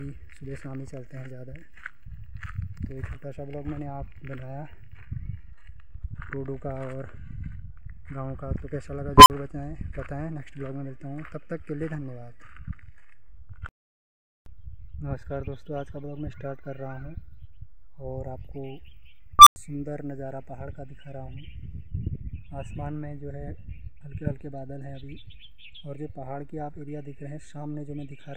सुबह शाम ही चलते हैं ज़्यादा तो एक छोटा सा ब्लॉग मैंने आप बनाया रोडों का और गाँव का तो कैसा लगा ज़रूर बताएं बताएं नेक्स्ट ब्लॉग में मिलता हूँ तब तक के लिए धन्यवाद नमस्कार दोस्तों आज का ब्लॉग मैं स्टार्ट कर रहा हूँ और आपको सुंदर नज़ारा पहाड़ का दिखा रहा हूँ आसमान में जो है हल्के हल्के बादल हैं अभी और जो पहाड़ की आप एरिया दिख रहे हैं सामने जो मैं दिखा